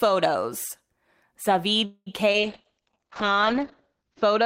photos. Zavid K Han photos,